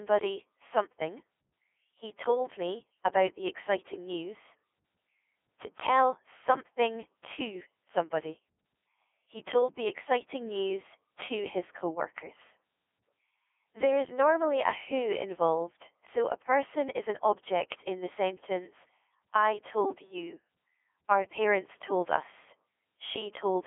somebody something. He told me about the exciting news. To tell something to somebody. He told the exciting news to his co workers. There is normally a who involved, so a person is an object in the sentence I told you, our parents told us, she told